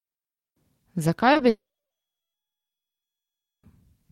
Zakaj je